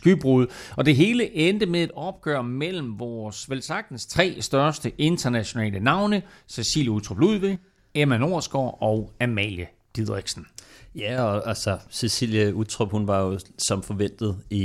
skybrud. Og det hele endte med et opgør mellem vores vel sagtens tre største internationale navne, Cecilie Utrup Ludvig, Emma Norsgaard og Amalie Didriksen. Ja, og altså Cecilie Utrup, hun var jo som forventet